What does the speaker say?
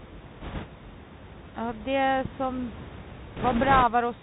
Det som var bra, var også